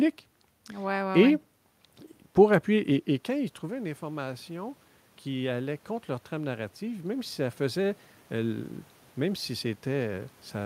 clics. et pour appuyer, et, quand ils trouvaient une information qui allait contre leur trame narrative, même si ça faisait, euh, même si c'était, ça